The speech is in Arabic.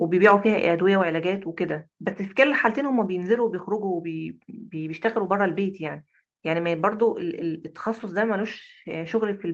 وبيبيعوا فيها ادويه وعلاجات وكده بس في كل الحالتين هم بينزلوا وبيخرجوا وبيشتغلوا بره البيت يعني يعني ما برضو ال- ال- التخصص ده ملوش آه، شغل في